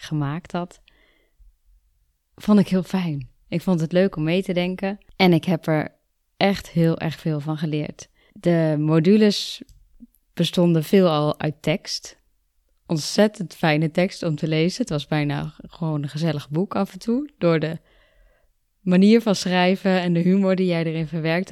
gemaakt had, vond ik heel fijn. Ik vond het leuk om mee te denken en ik heb er echt heel erg veel van geleerd. De modules bestonden veelal uit tekst. Ontzettend fijne tekst om te lezen. Het was bijna gewoon een gezellig boek af en toe. Door de manier van schrijven en de humor die jij erin verwerkt